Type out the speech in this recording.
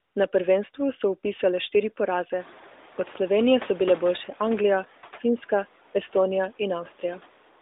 Na prvenstvu so vpisale štiri poraze, od Slovenije so bile boljše Anglija, Finska, Estonija in Avstrija.